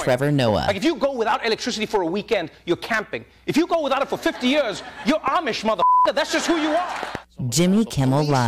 Trevor Noah. Like, if you go without electricity for a weekend, you're camping. If you go without it for 50 years, you're Amish, mother. That's just who you are. Jimmy Kimmel